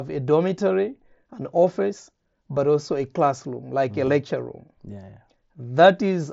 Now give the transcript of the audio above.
a dormitory, an office, but also a classroom, like mm-hmm. a mm. lecture room. Yeah, yeah. That is